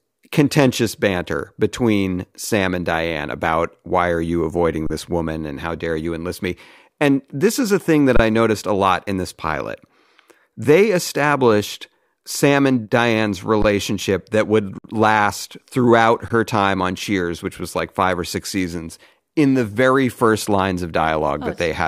contentious banter between Sam and Diane about why are you avoiding this woman and how dare you enlist me. And this is a thing that I noticed a lot in this pilot. They established Sam and Diane's relationship that would last throughout her time on Cheers, which was like five or six seasons, in the very first lines of dialogue oh, that they had